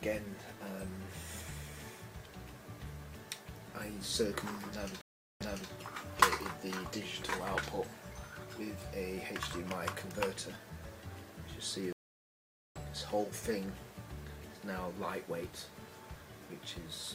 Again, um, I circumnavigated the digital output with a HDMI converter you see this whole thing is now lightweight which is